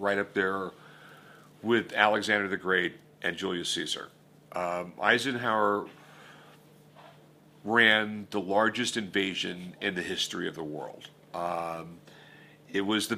right up there with Alexander the Great and Julius Caesar. Um, Eisenhower ran the largest invasion in the history of the world. Um, it was the